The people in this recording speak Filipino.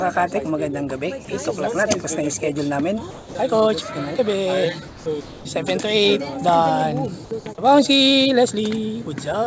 kakatek? Magandang gabi. 8 o'clock na, tapos na yung schedule namin. Hi coach, magandang gabi. 7 to 8, done. Yabang si Leslie, what's